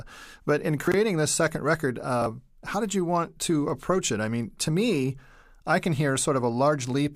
But in creating this second record, uh, how did you want to approach it? I mean, to me. I can hear sort of a large leap